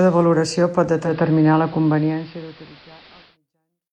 de valoració pot determinar la conveniència d'utilitzar altres mitjans